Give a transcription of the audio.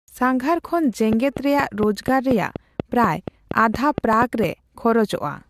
ᱥᱟᱸᱜᱷᱟᱨ ᱠᱷᱚᱱ ᱡᱮᱜᱮᱫ ᱨᱮᱭᱟᱜ ᱨᱳᱡᱜᱟᱨ ᱨᱮᱭᱟᱜ ᱯᱨᱟᱭ ᱟᱫᱷᱟ ᱯᱨᱟᱜ ᱨᱮ ᱠᱷᱚᱨᱚᱪᱚᱜᱼᱟ ᱾